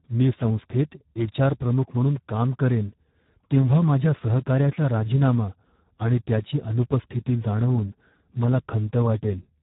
मी संस्थेत एच.आर. प्रमुख म्हणून काम करेन तेव्हा माझ्या सहकाऱ्याचा राजीनामा आणि त्याची अनुपस्थिती जाणवून मला खंत वाटेल.